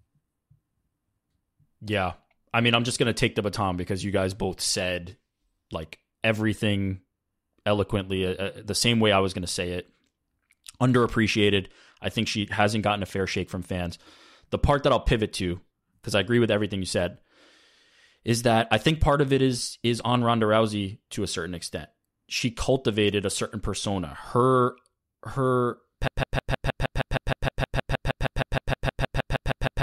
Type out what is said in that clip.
Yeah, I mean, I'm just going to take the baton because you guys both said like everything eloquently, uh, uh the same way I was going to say it. Underappreciated. I think she hasn't gotten a fair shake from fans. The part that I'll pivot to, because I agree with everything you said, is that I think part of it is is on Ronda Rousey to a certain extent. She cultivated a certain persona. Her her